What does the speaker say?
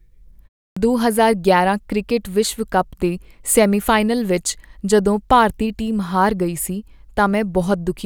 ਦੋ ਹਜ਼ਾਰ ਗਿਆਰਾਂ ਕ੍ਰਿਕਟ ਵਿਸ਼ਵ ਕੱਪ ਦੇ ਸੈਮੀਫਾਈਨਲ ਵਿੱਚ ਜਦੋਂ ਭਾਰਤੀ ਟੀਮ ਹਾਰ ਗਈ ਸੀ ਤਾਂ ਮੈਂ ਬਹੁਤ ਦੁਖੀ